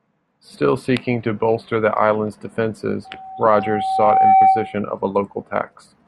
Still seeking to bolster the island's defences, Rogers sought imposition of a local tax.